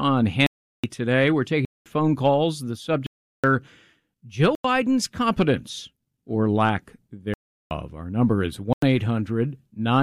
Sean Hannity today. We're taking phone calls. The subject matter Joe Biden's competence or lack thereof. Our number is 1 800